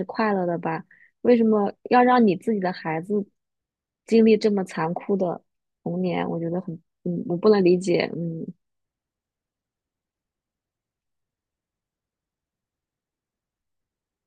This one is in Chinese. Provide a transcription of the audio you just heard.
是快乐的吧，为什么要让你自己的孩子经历这么残酷的童年？我觉得很，嗯，我不能理解，嗯，